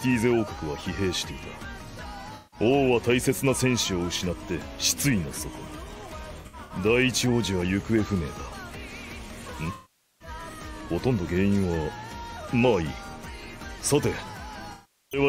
ティーゼ王国は疲弊していた王は大切な戦士を失って失意の底第一王子は行方不明だんほとんど原因はまあいいさて々